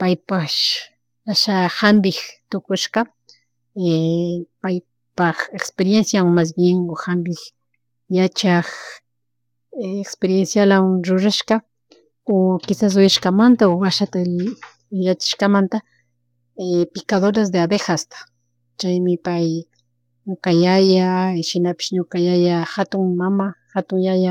paypash asha jampik tukushka paypak experienciawan mas bien o jambik yachag experiencialawan rurashka o kishas uyashkamanta o ashata yachshkamanta y picadoras de avejasta chaymi pay, ñuka yaya y shinapis ñuka yaya jatun mama, jatun yaya,